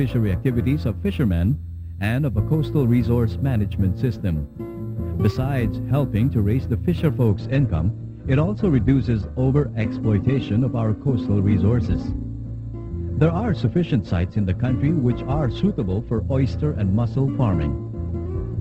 fishery activities of fishermen and of a coastal resource management system. Besides helping to raise the fisher folks' income, it also reduces over-exploitation of our coastal resources. There are sufficient sites in the country which are suitable for oyster and mussel farming.